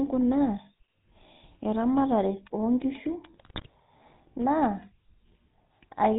enekingunaa eramatare oongishu naa